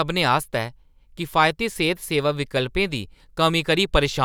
सभनें आस्तै किफायती सेह्त सेवा विकल्पें दी कमी करी परेशान